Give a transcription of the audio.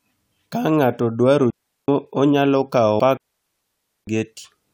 Ka ng'ato dwaro onyalo kawo pak spaghetti.